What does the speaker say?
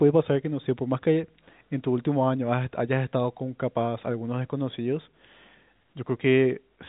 puede pasar que, no sé, por más que en tu último año has- hayas estado con capaz algunos desconocidos, yo creo que